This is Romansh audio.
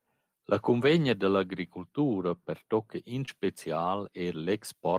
La cunvegna da l’agricultura pertocca in special eir l’export